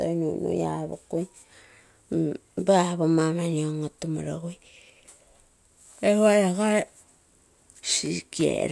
toi nuinui toi apomo maumani on otumorogui egua nagai sick